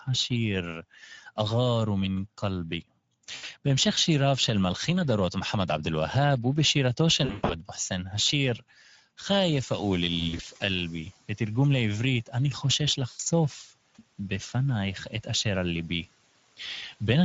השיר "אגארו ומן קלבי". בהמשך שיריו של מלחין הדרות מוחמד עבד אל-והאב ובשירתו של מוחמד מוחסן, השיר "חייף אולי לפעלבי", בתרגום לעברית, אני חושש לחשוף בפנייך את אשר על ליבי. בין